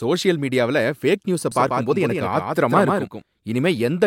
social மீடியாவுல fake news பார்க்கும்போது எனக்கு ஆத்திரமா இருக்கும், இனிமே எந்த